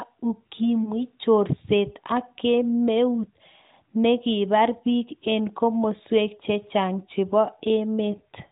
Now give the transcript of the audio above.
ukimwi, chorset ak kemeut ne kibar biik eng komoswek chechang chebo emet